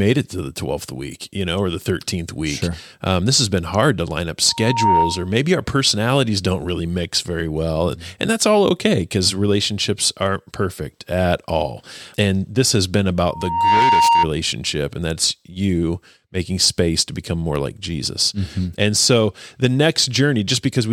made it to the 12th week, you know, or the 13th week. Sure. Um, this has been hard to line up schedules, or maybe our personalities don't really mix very well. And, and that's all okay because relationships aren't perfect at all. And this has been about the greatest relationship, and that's you making space to become more like Jesus. Mm-hmm. And so the next journey, just because we